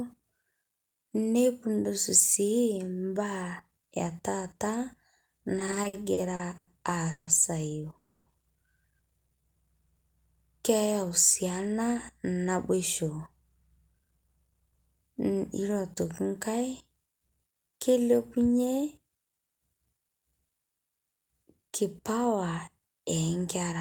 neipundush sii baya e taata nagira aasayu. Keiyau sii ana naiboshoo iyoo tokii nkaai keilepunye kipawa e nkeera.